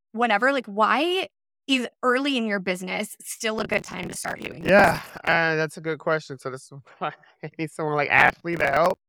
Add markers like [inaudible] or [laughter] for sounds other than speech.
whatever. Like, why is early in your business still a good time to start doing? Yeah, uh, that's a good question. So this is [laughs] why I need someone like Ashley to help